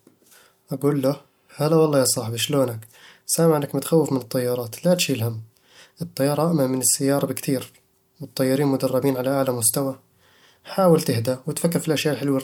أقول له: "هلا والله يا صاحبي، شلونك؟ سامع إنك متخوف من الطيارات، لا تشيل هم. الطيارة أأمن من السيارة بكتير، والطيارين مدربين على أعلى مستوى حاول تهدأ وتفكر في الأشياء الحلوة اللي